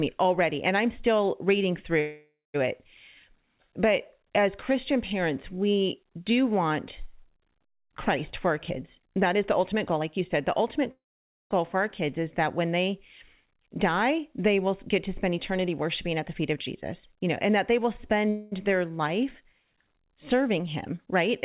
me already and I'm still reading through it. But as Christian parents, we do want Christ for our kids. That is the ultimate goal like you said. The ultimate goal for our kids is that when they die, they will get to spend eternity worshiping at the feet of Jesus, you know, and that they will spend their life serving him, right?